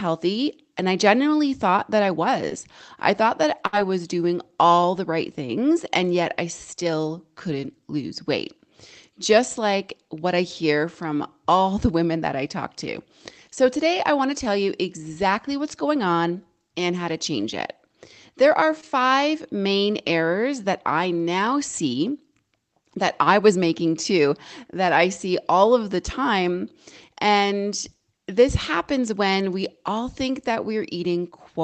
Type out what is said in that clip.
healthy, and I genuinely thought that I was. I thought that I was doing all the right things, and yet I still couldn't lose weight. Just like what I hear from all the women that I talk to. So, today I want to tell you exactly what's going on and how to change it. There are five main errors that I now see that I was making too, that I see all of the time. And this happens when we all think that we're eating, quote,